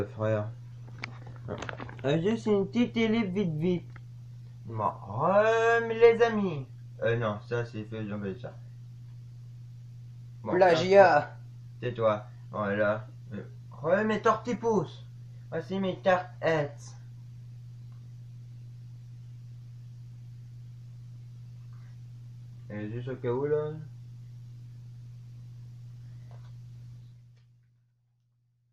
frère. Euh, juste une petite élite vite vite. Bon, les amis. Euh, non, ça c'est fait, j'en fais ça. Bon, Plagia C'est toi. Voilà. Euh, remets Tortipousse. Voici mes Tart-Heads juste au cas où là.